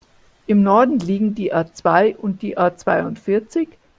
Im Norden liegen die A-zwei und die A-zweiundvierzig,